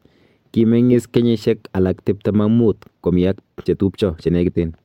Kimegiis kenyisiiek alaak 25 komii ak chetupcho chenegiten.